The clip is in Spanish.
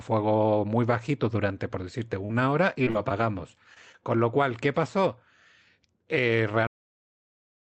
fuego muy bajito durante, por decirte, una hora y lo apagamos. Con lo cual, ¿qué pasó? Eh, realmente el